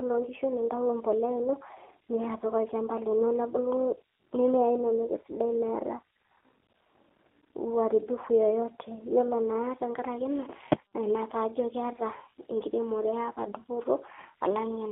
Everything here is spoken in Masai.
lo nkishu nintau embolea ino, nia apik olchamba lino. Nebulu mimea inonok esidai, Meeta uharibifu yoyote. Ore naa tenkaraki ina, na ina pajo keeta enkiremore eapa dupoto alang'